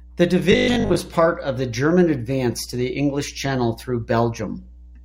The division was part of the German advance to the English Channel through Belgium.